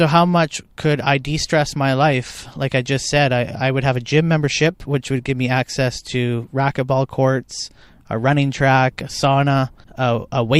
how much could I de-stress my life? Like I just said, I, I would have a gym membership, which would give me access to racquetball courts, a running track, a sauna, a, a weight